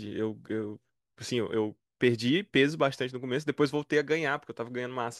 eu eu assim, eu, eu perdi peso bastante no começo, depois voltei a ganhar porque eu tava ganhando massa.